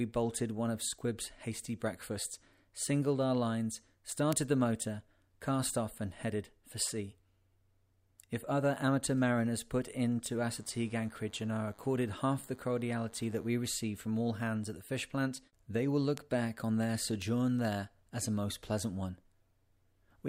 bolted one of Squibb's hasty breakfasts, singled our lines, started the motor, cast off, and headed for sea. If other amateur mariners put in to Assateague anchorage and are accorded half the cordiality that we receive from all hands at the fish plant, they will look back on their sojourn there as a most pleasant one